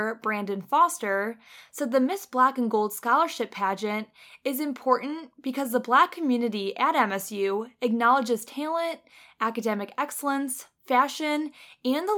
Brandon Foster said the Miss Black and Gold Scholarship pageant is important because the black community at MSU acknowledges talent, academic excellence, fashion, and the